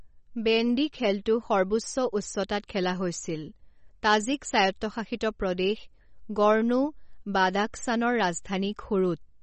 Bandy খেলটো সৰ্বোচ্চ উচ্চতাত খেলা হৈছিল তাজিক স্বায়ত্তশাসিত প্ৰদেশ গৰ্নো বাদাখছানৰ ৰাজধানী খোৰুত।